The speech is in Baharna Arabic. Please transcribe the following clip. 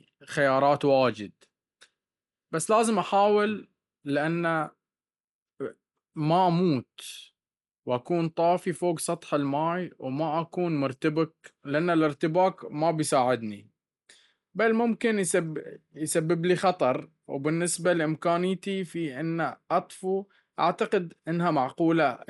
خيارات واجد بس لازم أحاول انه ما أموت واكون طافي فوق سطح الماي وما اكون مرتبك لأنه الإرتباك ما بيساعدني بل ممكن يسببلي خطر وبالنسبة لإمكانيتي في انه اطفة اعتقد انها معقولة الى